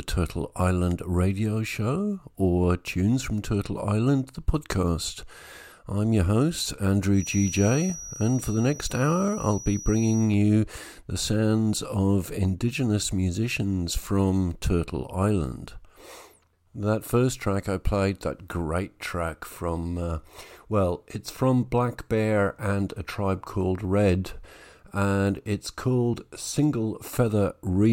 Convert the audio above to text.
Turtle Island radio show or Tunes from Turtle Island, the podcast. I'm your host, Andrew GJ, and for the next hour, I'll be bringing you the sounds of Indigenous musicians from Turtle Island. That first track I played, that great track from, uh, well, it's from Black Bear and a tribe called Red and it's called Single Feather